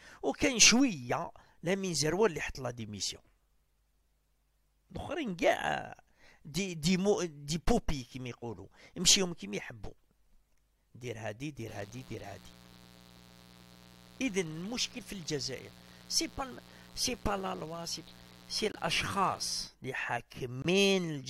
وكان شويه لا من زروه اللي حط لا ديميسيون الاخرين كاع دي دي مو دي بوبي كيما يقولوا يمشيهم كيما يحبوا دير هادي دير هادي دير هادي اذا المشكل في الجزائر سي با سي با لا لوا سي, سي الاشخاص اللي حاكمين